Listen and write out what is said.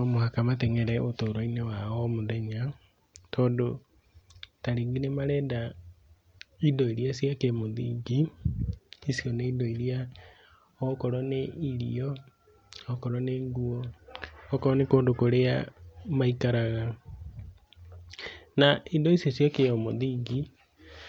mũhaka mateng’ere ũtũroinĩ wa o mũthenya, tondũ tarĩngĩ nĩmarenda indo iria cia kĩmũthingĩ, icio nĩ indo iria okorwo nĩ irio, okorwo nĩ nguo, okorwo nĩ kũndũ kũrĩa maikaraga, na indo ici cia o kimũthingi,